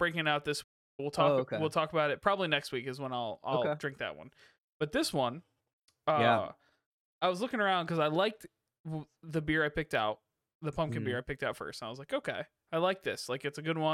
breaking out this we'll talk oh, okay. we'll talk about it probably next week is when I'll I'll okay. drink that one. But this one uh yeah. I was looking around cuz I liked the beer I picked out, the pumpkin mm. beer I picked out first, and I was like, okay, I like this. Like it's a good one.